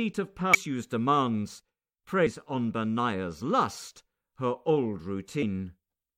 seat of power issues demands, preys on Benaiah's lust, her old routine.